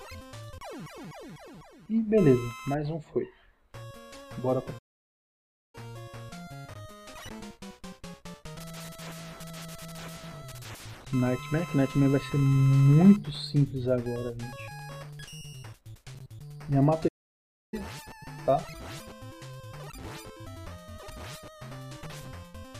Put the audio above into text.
E beleza, mais um foi. Bora pro Nightmare, que Nightmare vai ser muito simples agora, gente. Já mata tá?